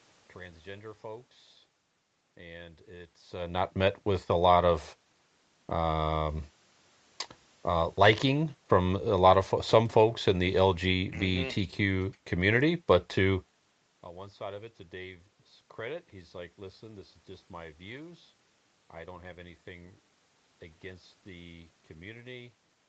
transgender folks. And it's uh, not met with a lot of um, uh, liking from a lot of fo- some folks in the LGBTQ mm-hmm. community, but to uh, one side of it to Dave's credit. He's like, listen, this is just my views. I don't have anything against the community.